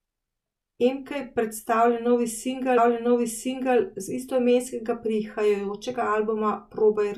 Emkej predstavlja novi singel z istoimenskega prihajajočega albuma Probaj